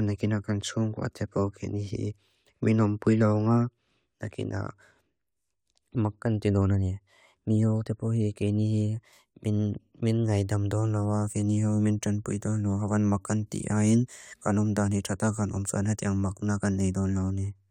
na kina kan sung wa tepo kini hii, min om pui loo nga, na kina maak kan tila doona ni. Mi ho tepo hii kini hii, min ngai dang doon loo wa kini ho min tion pui doon loo hawan maak kan tia hin, kan om danin tataakan om saan heti ang maak na kan nai doon loo ni.